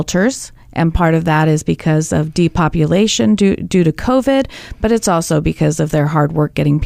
shelters and part of that is because of depopulation due, due to COVID, but it's also because of their hard work getting